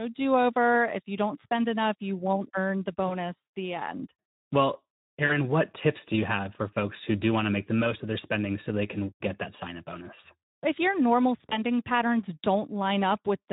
do over. If you don't spend enough, you won't earn the bonus. The end. Well, Erin, what tips do you have for folks who do want to make the most of their spending so they can get that sign up bonus? If your normal spending patterns don't line up with